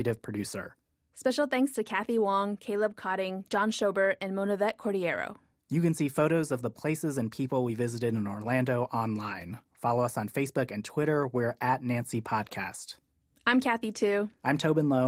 producer. Special thanks to Kathy Wong, Caleb Cotting, John Schobert, and Monavette Cordiero. You can see photos of the places and people we visited in Orlando online. Follow us on Facebook and Twitter. We're at Nancy Podcast. I'm Kathy Tu. I'm Tobin Low.